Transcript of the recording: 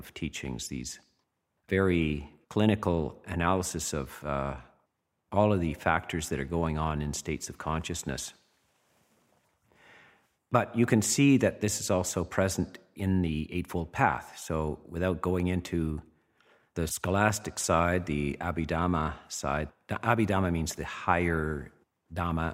of teachings, these very clinical analysis of. Uh, all of the factors that are going on in states of consciousness. But you can see that this is also present in the Eightfold Path. So, without going into the scholastic side, the Abhidhamma side, the Abhidhamma means the higher Dhamma